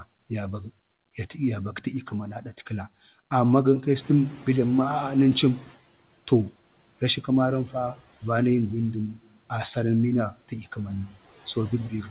yabag yatədyək yabag, yatədyə kəman adatkəla. Amma gə ənkwəsta gə zənəmama əncəm to rashə kəmarən fa va nayidi əmdən asarən mina tədyə kəmanəm. so dək bek